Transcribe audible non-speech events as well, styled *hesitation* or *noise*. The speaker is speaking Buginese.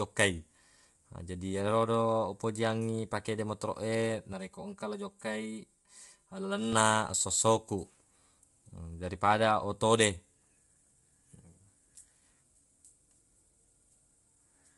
ijokkai, na jadi yero do upojiangngi pakede motoroq e narekko engka le jokkai lalenna essosso ku *hesitation* daripada otode.